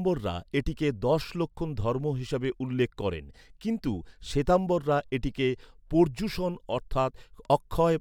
দিগম্বররা এটিকে দশ লক্ষণ ধর্ম হিসাবে উল্লেখ করেন, কিন্তু শ্বেতাম্বররা এটিকে পর্যুষণ অর্থাৎ "অক্ষয়"